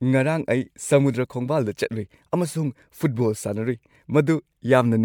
ꯉꯔꯥꯡ ꯑꯩ ꯁꯃꯨꯗ꯭ꯔ ꯈꯣꯡꯕꯥꯜꯗ ꯆꯠꯂꯨꯏ ꯑꯃꯁꯨꯡ ꯐꯨꯠꯕꯣꯜ ꯁꯥꯟꯅꯔꯨꯏ꯫ ꯃꯗꯨ ꯌꯥꯝꯅ